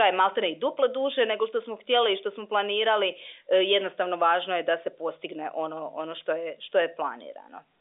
traje maltene i duple duže nego što smo htjeli i što smo planirali. Jednostavno važno je da se postigne ono, ono što, je, što je planirano.